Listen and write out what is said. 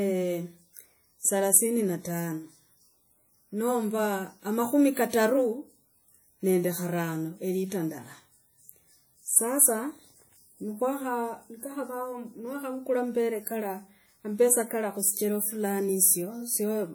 salasini na tano namba amakhumi kataru nende kharano litre ndala. Sasa nikhwakha nikava, niwakhavukula mapesa kala khusichera fulani yisyo